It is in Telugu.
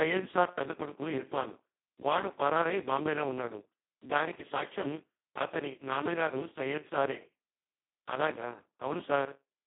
సయ్యద్ సార్ పెద్ద కొడుకు ఇర్ఫాన్ వాడు పరారై బాంబేలో ఉన్నాడు దానికి సాక్ష్యం అతని నాన్నగారు సయ్యద్ సారే అలాగా అవును సార్